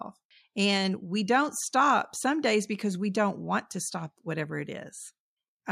And we don't stop some days because we don't want to stop whatever it is. I